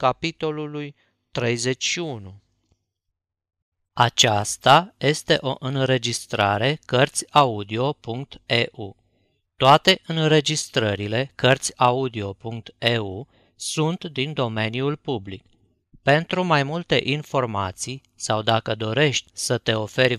capitolului 31 Aceasta este o înregistrare Cărțiaudio.eu toate înregistrările Cărțiaudio.eu sunt din domeniul public. Pentru mai multe informații sau dacă dorești să te oferi